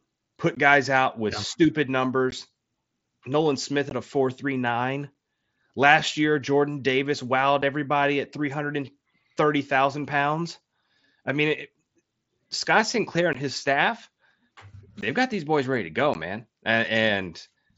Put guys out with yeah. stupid numbers. Nolan Smith at a 439. Last year, Jordan Davis wowed everybody at 330,000 pounds. I mean, it, Scott Sinclair and his staff, they've got these boys ready to go, man. And, and